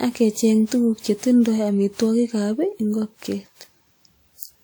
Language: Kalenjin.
ak kecheng tuguk chetindoi amitwogik ab ingokyet.